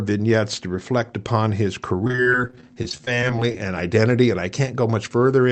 vignettes to reflect upon his career, his family, and identity. And I can't go much further